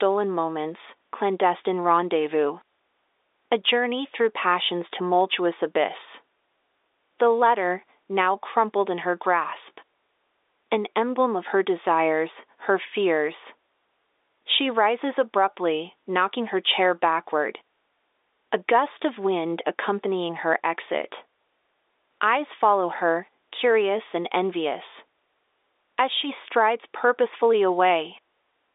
stolen moments, clandestine rendezvous. A journey through passion's tumultuous abyss. The letter, now crumpled in her grasp. An emblem of her desires, her fears. She rises abruptly, knocking her chair backward. A gust of wind accompanying her exit. Eyes follow her, curious and envious. As she strides purposefully away,